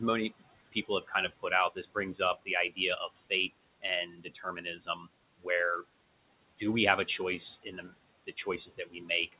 Moni people have kind of put out. This brings up the idea of fate and determinism, where do we have a choice in the the choices that we make are